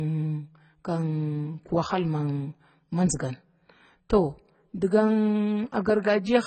kan wahal mazgana, to dugan agargajina diga